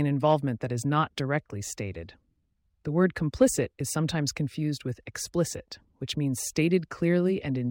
an involvement that is not directly stated. The word complicit is sometimes confused with explicit, which means stated clearly and in